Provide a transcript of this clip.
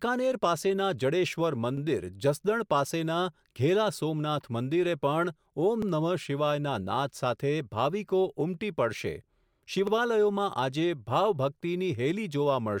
વાંકાનેર પાસેના જડેશ્વર મંદિર, જસદણ પાસેના ઘેલા સોમનાથ મંદિરે, પણ ઓમ નમઃ શિવાયના નાદ સાથે, ભાવિકો ઉમટી પડશે, શિવાલયોમાં આજે ભાવભક્તિની હેલી જોવા